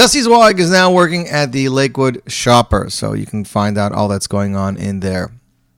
Yossi Zweig is now working at the Lakewood Shopper, so you can find out all that's going on in there.